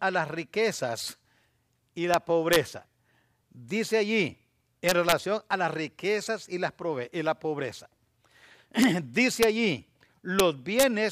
a las riquezas y la pobreza. Dice allí, en relación a las riquezas y, las la pobreza. dice allí, los bienes,